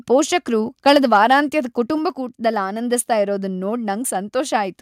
ಪೋಷಕ್ರು ಕಳ್ದ ವಾರಾಂತ್ಯದ ಕುಟುಂಬ ಕೂಟದಲ್ ಆನಂದಿಸ್ತ ಇರೋದನ್ ನೋಡ್ ನಂಗ್ ಸಂತೋಷ ಆಯ್ತು.